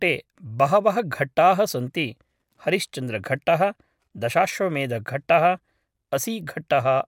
बहवः घट्टाः सन्ति हरिश्चन्द्रघट्टः दशाश्वमेधघट्टः असीघट्टः